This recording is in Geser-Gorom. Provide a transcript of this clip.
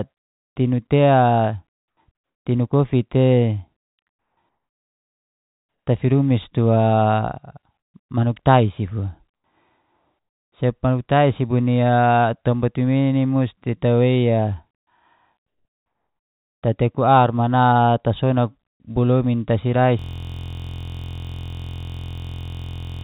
tinu tea, tinu kofi te, tafirumis tua manuk tai si fua. Sebab manuk tai si bua ni a tompat mimian i musti tawei a tateku ar mana tasonak bo lomin, tasirai-sirai